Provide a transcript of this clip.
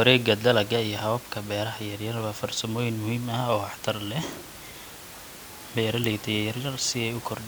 warega dalaga iyo hababka beraha yaryar wa farsamoyin muhim ah oo wax tar leh. Beraleyda yaryar si ay u